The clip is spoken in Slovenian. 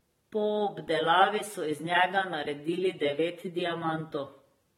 Po obdelavi so iz njega naredili devet diamantov.